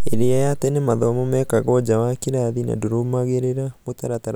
ĩria ya tene mathomo mekagĩrwo nja wa kĩrathi na ndĩrumagĩrĩra mũtaratara